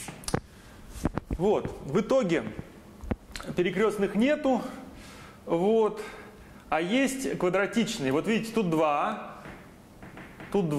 Вот. В итоге перекрестных нету. Вот. А есть квадратичные. Вот видите, тут 2, тут